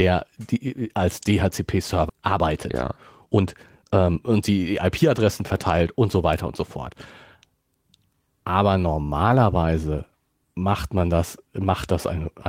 der die, als DHCP-Server arbeitet ja. und, ähm, und die IP-Adressen verteilt und so weiter und so fort. Aber normalerweise macht man das, macht das ein,